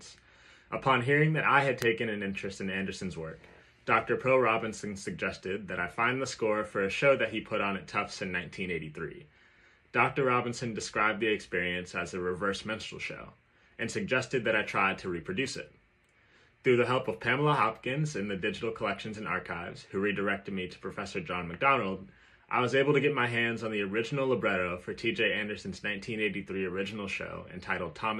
Upon hearing that I had taken an interest in Anderson's work, Dr. Pearl Robinson suggested that I find the score for a show that he put on at Tufts in 1983. Dr. Robinson described the experience as a reverse minstrel show and suggested that I try to reproduce it. Through the help of Pamela Hopkins in the Digital Collections and Archives, who redirected me to Professor John McDonald, I was able to get my hands on the original libretto for T.J. Anderson's 1983 original show entitled Thomas